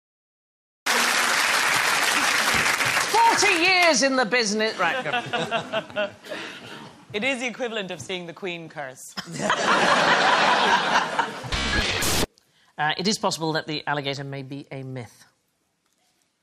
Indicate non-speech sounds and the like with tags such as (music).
(laughs) Forty years in the business, right? (laughs) It is the equivalent of seeing the Queen curse. (laughs) uh, it is possible that the alligator may be a myth.